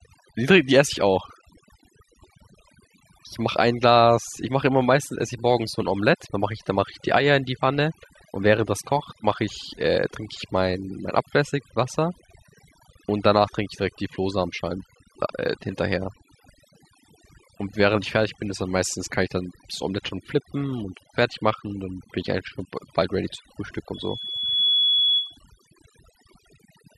die, trink- die esse ich auch. Ich mache ein Glas, ich mache immer meistens, esse ich morgens so ein Omelett. Dann mache ich, dann mache ich die Eier in die Pfanne und während das kocht, mache ich, äh, trinke ich mein, mein Abflüssig mit Wasser und danach trinke ich direkt die Flohsamenschalen, äh, hinterher. Und während ich fertig bin, ist dann meistens, kann ich dann das Omelett schon flippen und fertig machen. Dann bin ich eigentlich schon b- bald ready zu Frühstück und so.